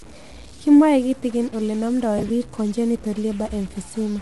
Kimwae kitingin ole namdoi pik congenital labor emphysema